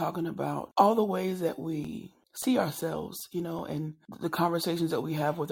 talking about all the ways that we see ourselves, you know, and the conversations that we have with